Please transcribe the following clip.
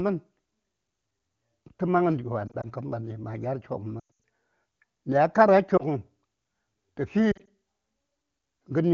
mən tə ma:ngəndi wan daŋ kə mani Manyar choŋmən. Mya kara choŋ tə fi ŋərwon